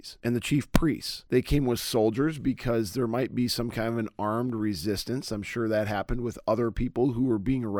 and the chief priests. They came with soldiers because there might be some kind of an armed resistance. I'm sure that happened with other other people who were being